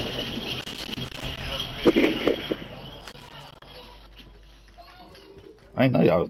did know y'all was